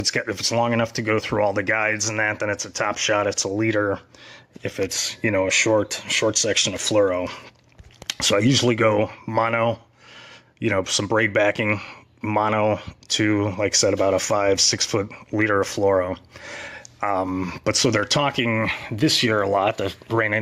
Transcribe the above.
it's got if it's long enough to go through all the guides and that, then it's a top shot. It's a leader if it's, you know, a short, short section of fluoro. So I usually go mono, you know, some braid backing, mono to, like I said, about a five, six foot leader of fluoro. Um, but so they're talking this year a lot. I ran into